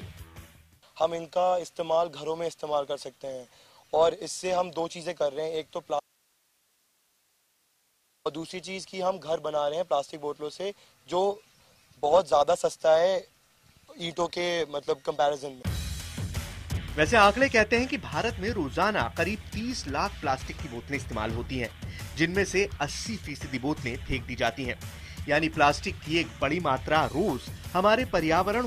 हम इनका इस्तेमाल घरों में इस्तेमाल कर सकते हैं और इससे हम दो चीज़ें कर रहे हैं एक तो प्लास्टिक और दूसरी चीज़ की हम घर बना रहे हैं प्लास्टिक बोतलों से जो बहुत ज़्यादा सस्ता है ईटों के मतलब कंपैरिजन में वैसे आंकड़े कहते हैं कि भारत में रोजाना करीब 30 लाख प्लास्टिक की बोतलें इस्तेमाल होती हैं जिनमें से 80 फीसदी बोतलें फेंक दी जाती हैं यानी प्लास्टिक की एक बड़ी मात्रा रोज हमारे पर्यावरण